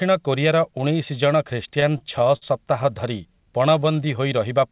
କୋରିଆର ଉଣେଇଶି ଜଣ ଖ୍ରୀଷ୍ଟିଆନ ଛଅ ସପ୍ତାହ ଧରି ପଣବନ୍ଦୀ ହୋଇ ରହିବା